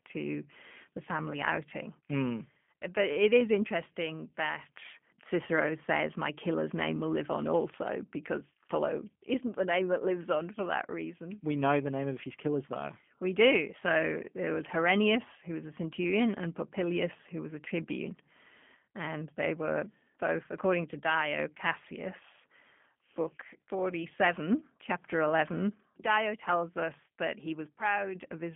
to the family outing. Mm. But it is interesting that Cicero says my killer's name will live on also because Pullo isn't the name that lives on for that reason. We know the name of his killers though. We do. So there was Herennius, who was a centurion, and Popilius, who was a tribune. And they were both, according to Dio Cassius, book 47, chapter 11. Dio tells us that he was proud of his